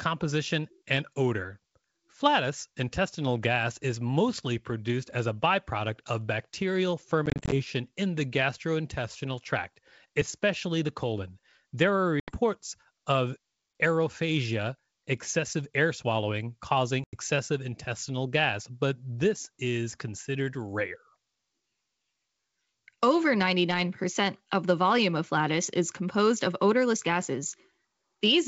composition, and odor Flatus, intestinal gas, is mostly produced as a byproduct of bacterial fermentation in the gastrointestinal tract, especially the colon. There are reports of aerophagia, excessive air swallowing, causing excessive intestinal gas, but this is considered rare. Over 99% of the volume of Flatus is composed of odorless gases. These